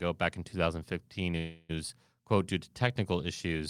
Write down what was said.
ago, back in 2015, it was quote due to technical issues.